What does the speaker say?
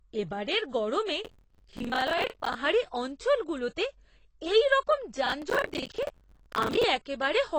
এবারের গরমে হিমালয়ের পাহাড়ি অঞ্চলগুলোতে এইরকম যানজট দেখে আমি একেবারে